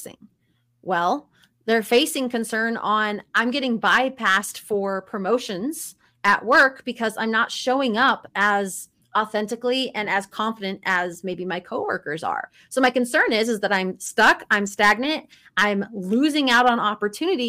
Well, they're facing concern on I'm getting bypassed for promotions at work because I'm not showing up as authentically and as confident as maybe my coworkers are. So my concern is is that I'm stuck, I'm stagnant, I'm losing out on opportunities